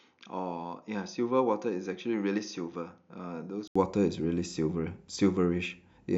or ya silver water is actually really silver uh those water is really silver silver-ish